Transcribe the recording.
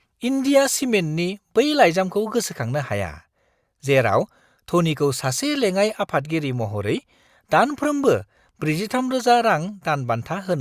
India सिमेन्टनि बै लाइजामखौ गोसोखांनो हाया, जेराव ध'नीखौ सासे लेङाइ-आफादगिरि महरै दानफ्रोमबो 43,000 रां दानबान्था होनो